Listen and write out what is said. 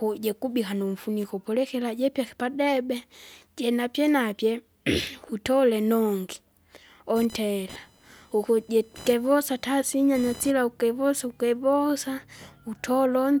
ukujikubika numfuniko upulekera jipyea ki- padebe, jinapye napye utola inongi, untela, ukujikevosa tasi inyanya sila ukevosa ukevosa, utola